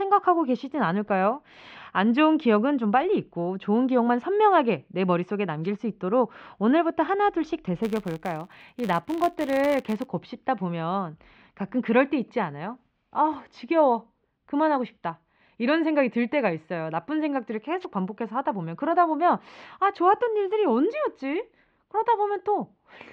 생각하고 계시진 않을까요? 안 좋은 기억은 좀 빨리 잊고 좋은 기억만 선명하게 내 머릿속에 남길 수 있도록 오늘부터 하나둘씩 되새겨 볼까요? 이 나쁜 것들을 계속 곱씹다 보면 가끔 그럴 때 있지 않아요? 아, 지겨워. 그만하고 싶다. 이런 생각이 들 때가 있어요. 나쁜 생각들을 계속 반복해서 하다 보면. 그러다 보면, 아, 좋았던 일들이 언제였지? 그러다 보면 또,